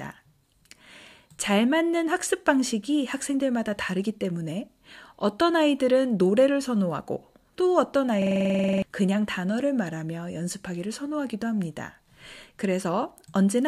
잘 맞는 학습 방식이 학생들마다 다르기 때문에 어떤 아이들은 노래를 선호하고 또 어떤 그냥 단어를 말하며 연습하기를 선호하기도 합니다. 그래서 언제나